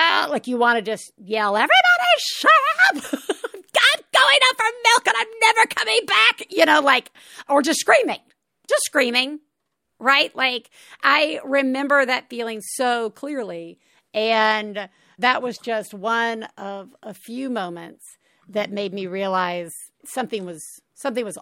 ah, like you want to just yell, everybody shut up. going out for milk and I'm never coming back, you know, like, or just screaming, just screaming, right? Like, I remember that feeling so clearly. And that was just one of a few moments that made me realize something was something was